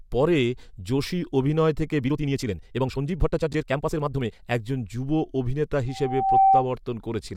পরে, যোশি অভিনয় থেকে বিরতি নিয়েছিলেন এবং সঞ্জীব ভট্টাচার্যের 'ক্যাম্পাসের' মাধ্যমে একজন যুব অভিনেতা হিসাবে প্রত্যাবর্তন করেছিলেন।